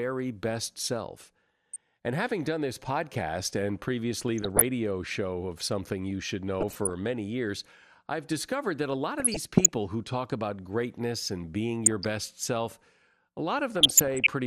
very best self. And having done this podcast and previously the radio show of Something You Should Know for many years, I've discovered that a lot of these people who talk about greatness and being your best self a lot of them say pretty